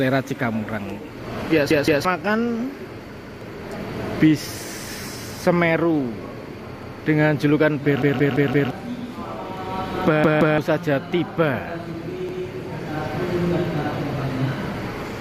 Selera Cikamurang. Ya selesai makan bis Semeru dengan julukan Berlin baru saja tiba.